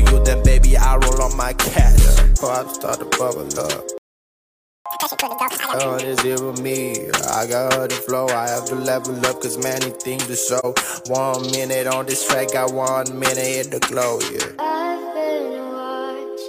you, then baby, I roll on my cash. Yeah. Pop start to bubble up that shit good to go. I got hundreds here with me. I got hundred flow. I have to level up cause many things to show. One minute on this track, got one minute hit the glow, yeah.